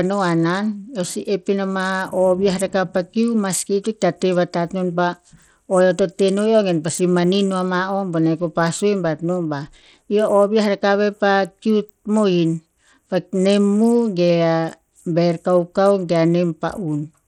no hanan, eo si epina ma o viah rakah pa kiu maski ito ikta teh vatat non pa o eo to teh no, eo gen pasi manin no ama o boneh ko pa sue bat no ba. I a o viah rakah ba kiu mohin, pa nem muh ge a ber kaukau gea nem pa'un,